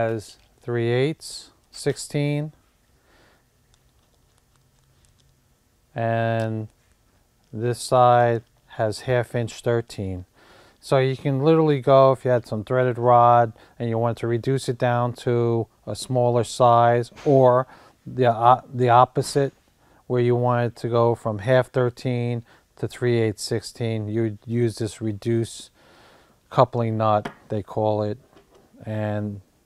has 3 eighths, 16, and this side has half inch 13. So you can literally go if you had some threaded rod and you want to reduce it down to a smaller size or the, uh, the opposite, where you wanted to go from half 13 to 3 8 16 you would use this reduce coupling nut they call it and